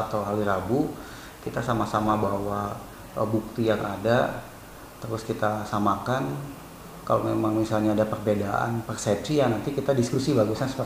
atau hari Rabu kita sama-sama bawa e, bukti yang ada terus kita samakan kalau memang misalnya ada perbedaan persepsi ya nanti kita diskusi bagusnya seperti